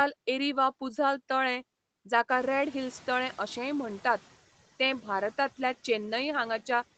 एरी वा पुझाल तळें, जाका रेड हिल्स तळें अशेंय म्हण्टात, तें भारतांतल्या चेन्नई हांगाच्या